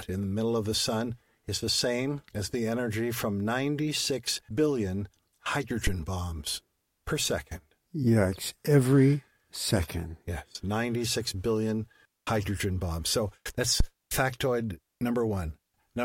in the middle of the sun is the same as the energy from 96 billion hydrogen bombs per second. Yikes. Every second. Yes, 96 billion hydrogen bombs. So that's factoid number one.